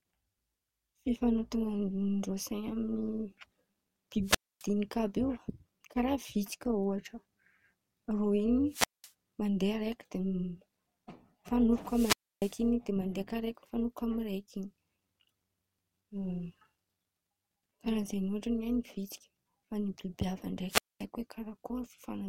Fifan̈atôn̈andreo sain̈y amy biby madin̈iky àby io, karàha vitsiky ôhatra, irô in̈y mandeha raiky de m- mifan̈ôroko in̈y de mandeha kà raiky mifan̈ôroko amy araiky in̈y, karàha zen̈y ôhatra hain̈y vitsiky fa biby afa ndraiky haiko karakôry